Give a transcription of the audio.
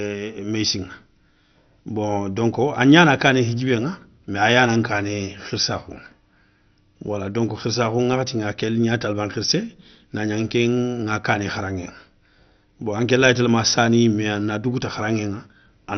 ééé méyssi ŋa, bon donk a gna na kané hidjibé ŋa mais a yana nkané khirssakhou ŋa wala donk khirssakhou ŋakhatiŋa ké gna taliban khirssé, na gna nké ŋa kané kharaŋé. Bon anké laya télé ma sani yimé a na dougouta kharaŋé ŋa